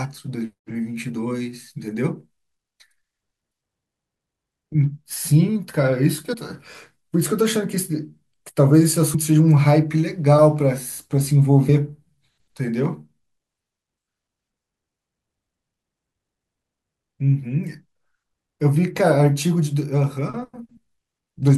2022, entendeu? Sim, cara, é isso que tô, por isso que eu tô achando que, esse- que talvez esse assunto seja um hype legal para para se envolver, entendeu? Uhum. Eu vi, cara, artigo de do- aham,